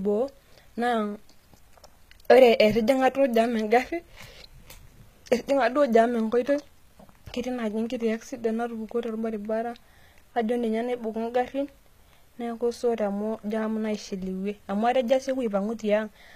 naiboo ore etijinga duo jam ngarin ,etijinga duo jam enkoitoi ,ketii naji enkiti accident natupukuo torbaribara, kajo ninye naibunga ngarin niaku sore amu jam naishiliwie . amu atejo asieku tiang